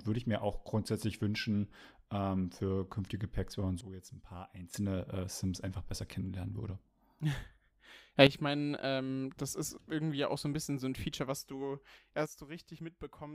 würde ich mir auch grundsätzlich wünschen, ähm, für künftige Packs, wenn man so jetzt ein paar einzelne äh, Sims einfach besser kennenlernen würde. Ja, ich meine, ähm, das ist irgendwie auch so ein bisschen so ein Feature, was du erst so richtig mitbekommst,